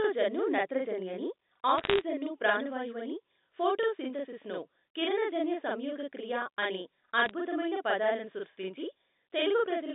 నైట్రోజన్ను నత్రజని అని, ఆక్సీజన్ను ప్రాణవాయువని, ఫొటో సింథసిస్ను కిరణజన్య సంయోగక్రియ అనే అద్భుతమైన పదాలను సృష్టించి తెలుగు ప్రజలకు